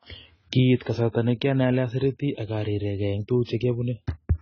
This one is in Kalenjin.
Kiit kasarta ne kianai ole asereti ak arirenge en tuguk che kiobune.